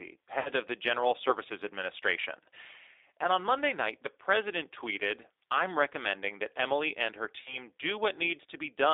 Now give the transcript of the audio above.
head of the General Services Administration. And on Monday night, the president tweeted, I'm recommending that Emily and her team do what needs to be done